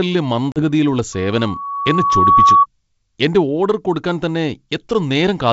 മന്ദഗതിയിലുള്ള സേവനം എന്നെ ചൊടിപ്പിച്ചു. എന്റെ ഓഡർ കൊടുക്കാൻ തന്നെ എത്ര നേരം